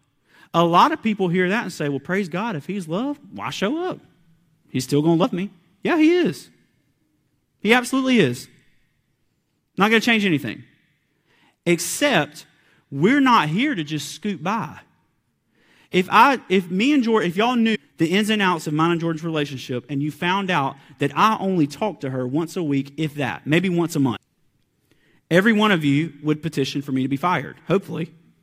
A lot of people hear that and say, well, praise God, if He's love, why show up? He's still going to love me. Yeah, He is. He absolutely is. Not going to change anything. Except we're not here to just scoot by. If I, if me and Jordan, if y'all knew the ins and outs of mine and Jordan's relationship, and you found out that I only talk to her once a week, if that, maybe once a month, every one of you would petition for me to be fired. Hopefully,